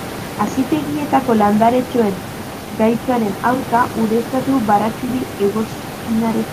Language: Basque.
Hazitegietako landaretxoen gaitzaren aurka, ureztatu baratxuri-egoskinarekin.